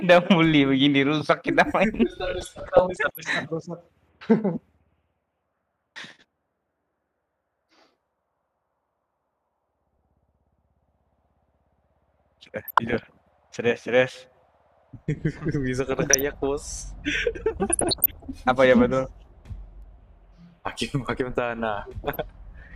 Udah muli begini rusak kita main. Rusak, rusak, rusak. tidur. Bisa kena kayak bos. Apa ya betul? hakim hakim tanah